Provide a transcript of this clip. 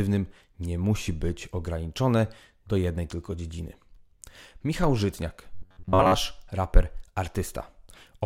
nie musi być ograniczone do jednej tylko dziedziny. Michał Żytniak, malarz, raper, artysta.